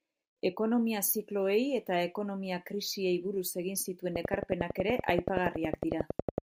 Ekonomia-zikloei eta ekonomia-krisiei buruz egin zituen ekarpenak ere aipagarriak dira.